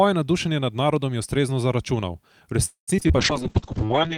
navdušenje nad narodom je ustrezno zaračunal: "V resnici pa je šlo za podkupovanje